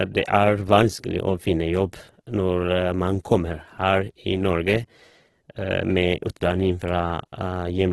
det er vanskelig å finne jobb når man kommer her i Norge med utdanning fra